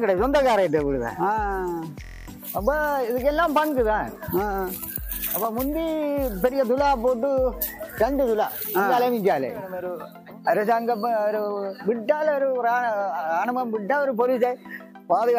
எங்கடைய சொந்தக்காரிட்ட வீடு தான் அப்போ இதுக்கெல்லாம் பங்கு தான் அப்போ முந்தி பெரிய துலா போட்டு ரெண்டு துலா அலைமிச்சாலே அரசாங்கம் ஒரு விட்டால் ஒரு ராணுவம் விட்டால் ஒரு பொலிசை பாதுகாப்பு